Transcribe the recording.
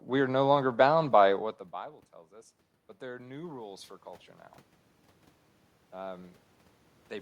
we are no longer bound by what the Bible tells us, but there are new rules for culture now. Um, they